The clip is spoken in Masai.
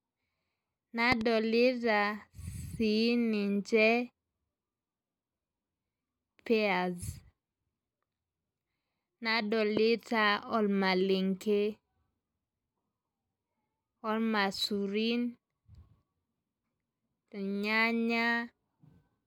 nadolita sininche peas nadolita ormalenke ormaisurin irnyanya